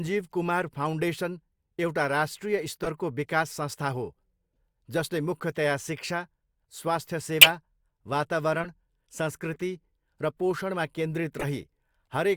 Sanjeev Kumar foundation एउटा राष्ट्रिय स्तरको विकास संस्था हो, जसले मुख्यतया शिक्षा, स्वास्थ्य सेवा, वातावरण, संस्कृति र पोषणमा केन्द्रित रही हरेक